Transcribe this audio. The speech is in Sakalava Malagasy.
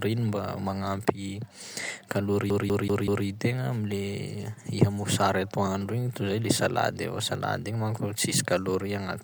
mbama magnampy calorie-n-tegna am'le iha mosary atoandro igny toy zay le salady avao, salady igny manko tsisy calorie